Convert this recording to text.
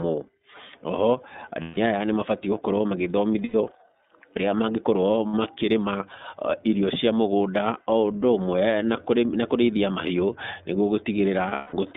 Oho, arĩmi aya nĩ mabatiĩ gũkorwo magĩthomithio, ũrĩa mangĩkorwo makĩrĩma, irio cia mũgũnda, o ũndũ ũmwe na kũrĩithia mahiũ, nĩguo gũtigĩrĩra, gũtirĩ